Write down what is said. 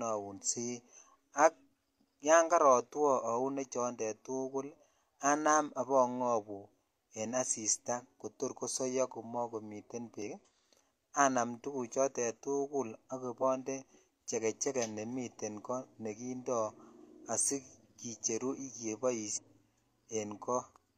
aunsei ak yan karatwo aune chonded tukul anam ibangobu en asiataa kotor kosoyo komokomiten bek i anam tuguchoton tugul ak ibonde chekecheke nemiten koo nekindo sikicheru keboisien en ko